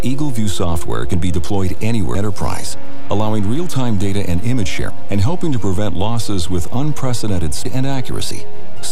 EagleView software can be deployed anywhere enterprise, allowing real-time data and image sharing and helping to prevent losses with unprecedented speed and accuracy,